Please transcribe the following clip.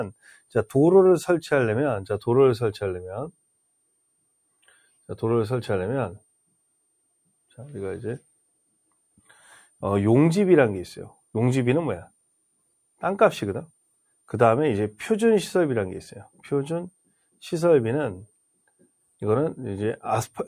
자 도로를 설치하려면 자 도로를 설치하려면 자 도로를 설치하려면 자 우리가 이제 어, 용지비라는 게 있어요. 용지비는 뭐야? 땅값이거든. 그 다음에 이제 표준 시설비라는 게 있어요. 표준 시설비는 이거는 이제 아스파,